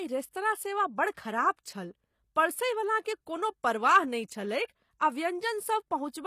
Restaurant सेवा बड़ खराब छल। परसैवलाकेँ कोनो परवाह नहि छलैक आ व्यंजन सब पहुँचाबामे